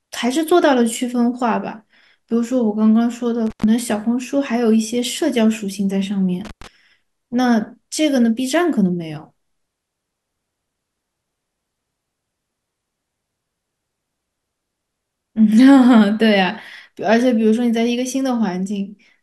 还是做到了区分化吧。比如说我刚刚说的，能小红书还有一些社交属性在上面，那这个呢，B 站可能没有。嗯，对呀，比而且比如说你在一个新的环境，